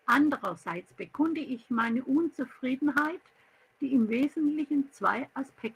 Andererseits bekunde ich meine Unzufriedenheit, die im Wesentlichen zwei Aspekte